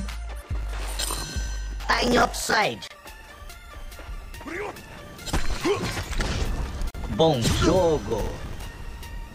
Tá em offside. Bom jogo.